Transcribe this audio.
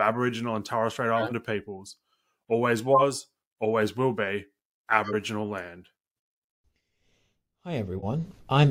Aboriginal and Torres Strait Islander peoples. Always was, always will be, Aboriginal land. Hi everyone, I'm